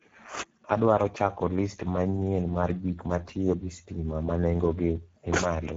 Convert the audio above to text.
Adwaro chako list manyien mar gik matiyo gi stima ma nengogi ni malo.